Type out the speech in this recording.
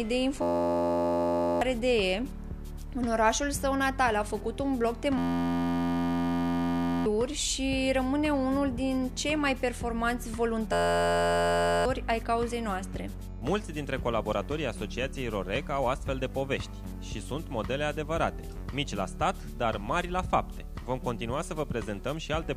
de informare colectare de e, în orașul său natal, a făcut un blog tematic, interviuri și rămâne unul din cei mai performanți voluntari ai cauzei noastre. Mulți dintre colaboratorii Asociației Rorec au astfel de povești și sunt modele adevărate, mici la stat, dar mari la fapte. Vom continua să vă prezentăm și alte